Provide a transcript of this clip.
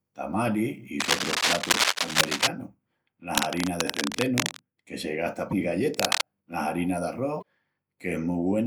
tamalis i sotrus pratus almericanus; la harina de centenu, que se gasta i galletas; la harina d'arrós, qu'es mu gúena